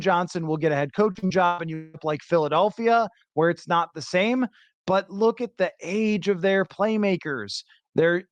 Johnson will get a head coaching job and you end up like Philadelphia, where it's not the same. But look at the age of their playmakers. They're